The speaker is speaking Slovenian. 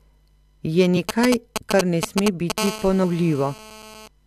Je nekaj, kar ne sme biti ponovljivo.